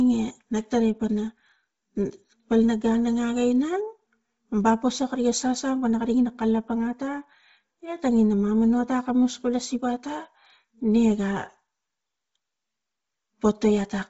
aunenge tangin pana palana gun naga inang bap posok riga sasa pana karik ina kalapang ata ia tangina mamonomot akamus lo siva ata ne ga potoi ata